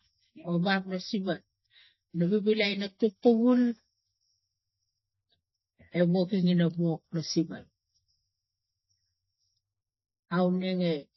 o wak lo siva no vivilai no kuk kuvul e woki no wok lo siva aunenge